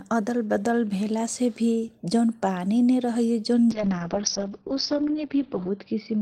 अदल बदल भेलासे भी जवन पनिने रहैये जनावर सब सबने भि बहुत